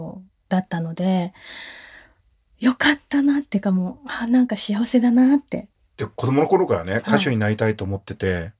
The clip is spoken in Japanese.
だったのでよかったなっていうかもうあなんか幸せだなってで子供の頃からね歌手になりたいと思ってて、はい、